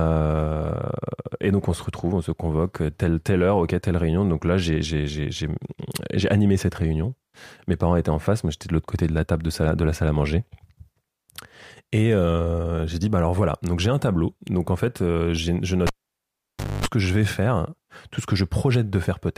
euh, et donc on se retrouve, on se convoque, telle, telle heure, ok, telle réunion. Donc là, j'ai, j'ai, j'ai, animé cette réunion. Mes parents étaient en face, moi j'étais de l'autre côté de la table de, la salle à manger. Et euh, j'ai dit, bah alors voilà, donc j'ai un tableau. Donc en fait, euh, je note ce que je vais faire, tout ce que je projette de faire